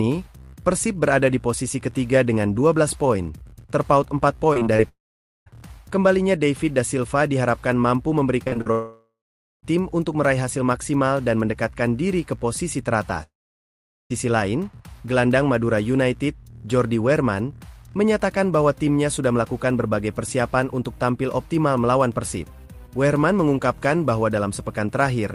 ini, Persib berada di posisi ketiga dengan 12 poin, terpaut 4 poin dari Kembalinya David da Silva diharapkan mampu memberikan dorongan tim untuk meraih hasil maksimal dan mendekatkan diri ke posisi teratas. sisi lain, gelandang Madura United, Jordi Werman, menyatakan bahwa timnya sudah melakukan berbagai persiapan untuk tampil optimal melawan Persib. Werman mengungkapkan bahwa dalam sepekan terakhir,